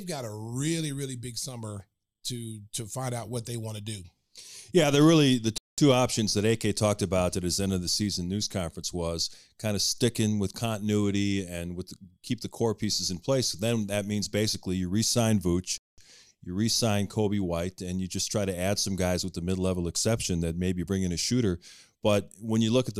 got a really really big summer to to find out what they want to do yeah, they're really the two options that AK talked about at his end of the season news conference was kind of sticking with continuity and with the, keep the core pieces in place. So then that means basically you re-sign Vooch, you re-sign Coby White, and you just try to add some guys with the mid-level exception that maybe bring in a shooter. But when you look at the